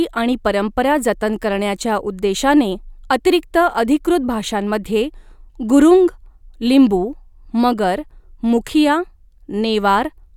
आणि परंपरा जतन करण्याच्या उद्देशाने अतिरिक्त अधिकृत भाषांमध्ये गुरुंग, लिंबू, मगर, मुखिया, नेवार,